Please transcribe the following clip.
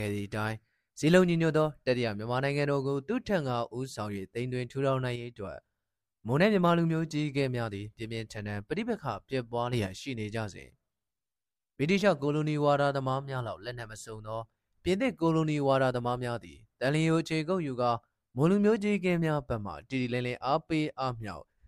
ဲ့သည့်အတိုင်းဇီလုံညီညွတ်သောတတိယမြန်မာနိုင်ငံတော်ကိုသူထံကဦးဆောင်၍တိမ်တွင်ထူထောင်နိုင်ရေးအတွက်မွန်နဲ့မြန်မာလူမျိုးကြီးကဲများသည်ပြင်းပြင်းထန်ထန်ပဋိပက္ခပြက်ပွားလျက်ရှိနေကြစဉ်ဗြိတိရှ်ကိုလိုနီဝါဒသမားများလောက်လက်နက်မစုံသောပြင်သစ်ကိုလိုနီဝါဒသမားများသည်တန်လျိုအခြေကုပ်ယူကမွန်လူမျိုးကြီးကဲများဘက်မှတည်တည်လင်းလင်းအားပေးအားမြောက်